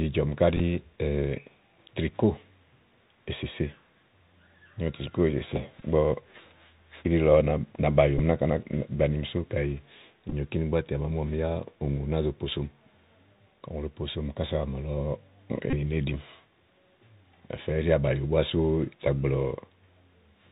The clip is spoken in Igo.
zi jɔ̀mi káɖí ni trìkóò èsèse trikóò èsèse, ígbɔɔ íɖi na baàyumi náka náka, sú kayi ì nyo kini búá tè à màá mu ákà. Tè yá úŋù nàáa zo po somi. Kayi ùŋù ɖòo posomi kása ɔ̀mɔ̀lɔ èni ne ɖìmi. Ìtà fɛ ìɖí abayúu nɔ úni sú ìtà gblɔ̀